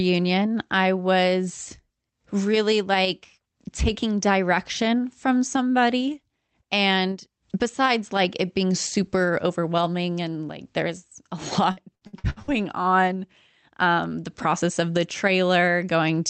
reunion. I was really like taking direction from somebody. And besides, like it being super overwhelming and like there's a lot going on, um, the process of the trailer going